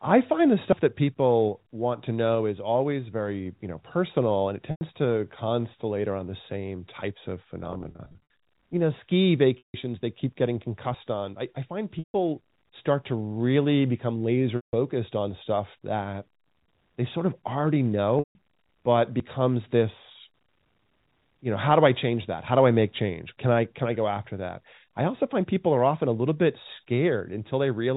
I find the stuff that people want to know is always very, you know, personal and it tends to constellate around the same types of phenomena. You know, ski vacations they keep getting concussed on. I, I find people start to really become laser focused on stuff that they sort of already know, but becomes this you know how do i change that how do i make change can i can i go after that i also find people are often a little bit scared until they realize